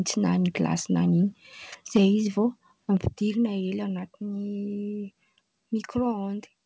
n̈itsin̈any gilasin̈any zay izy vô ampidirin̈a hely an̈aty mikrô òndy,